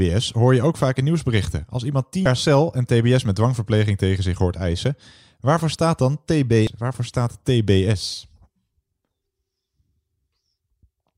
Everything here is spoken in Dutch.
TBS, hoor je ook vaak in nieuwsberichten. Als iemand 10 jaar cel en TBS met dwangverpleging tegen zich hoort eisen, waarvoor staat dan TBS? Waarvoor staat TBS?